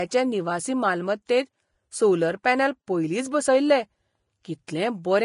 निवासी मालमत्तेंत solar panel पयलींच बसयल्ले. कितलें बरें